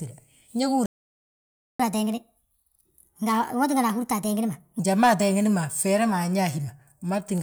gtída. Ñégi húra ateengini, wi ma tingani ahúta a teengini ma, njali ma ateengini ma bfere ma anyaa ahima, maa tinga